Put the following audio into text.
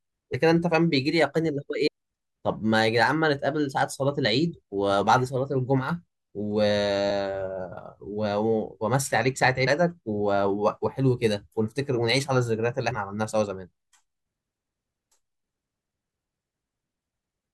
كده انت فاهم بيجي لي يقين اللي هو ايه طب ما يا جدعان ما نتقابل ساعه صلاه العيد وبعد صلاه الجمعه و... و... و- وامسي عليك ساعه عيد ميلادك و... و- وحلو كده ونفتكر ونعيش على الذكريات اللي احنا عملناها سوا زمان